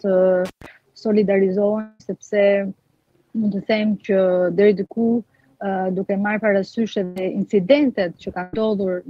të solidarizohemi sepse mund të them që deri diku uh, duke marr parasysh edhe incidentet që kanë ndodhur